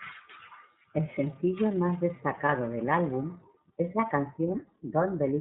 El sencillo más destacado del álbum es la canción "Don't Believe